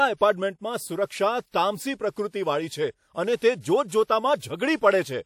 એપાર્ટમેન્ટમાં સુરક્ષા તામસી પ્રકૃતિવાળી છે અને તે જોતજોતામાં ઝઘડી પડે છે.